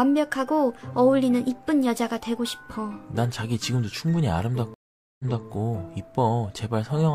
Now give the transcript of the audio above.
완벽하고 어울리는 이쁜 여자가 되고 싶어. 난 자기 지금도 충분히 아름답고 이뻐. 제발 성형하지